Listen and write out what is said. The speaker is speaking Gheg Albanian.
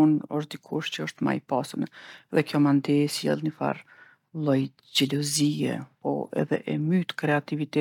osht dikush që osht ma i pasun dhe kjo mandej sjell nifar lloj xhelozie po edhe e myt kreativitetin